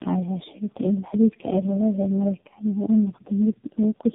ayaa sheegaya in xiriirka ay la leedahay Mareknia uu noqdo mid ku